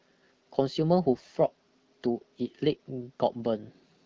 consumer who flocked to it late got burned